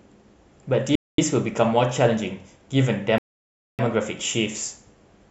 but this will become more challenging given demographic shifts